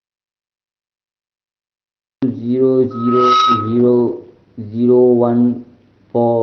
zero zero zero zero one four